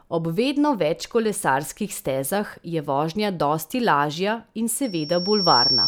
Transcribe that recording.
Ob vedno več kolesarskih stezah je vožnja dosti lažja in seveda bolj varna.